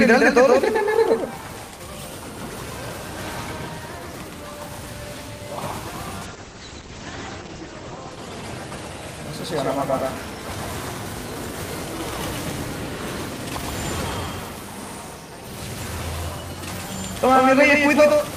que literal de todos los streamers me récord. Toma, mi rey, escuito.